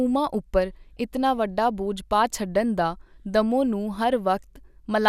ਉਮਾ ਉਪਰ ਇਤਨਾ ਵੱਡਾ ਬੋਝ ਪਾ ਛੱਡਣ ਦਾ ਦੱਮੋਂ ਨੂੰ ਹਰ ਵਕਤ